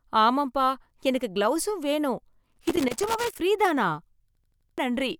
ஆமாம்பா! எனக்கு கிளவுஸும் வேணும். இது நிஜமாவே ஃப்ரீதானா? நன்றி!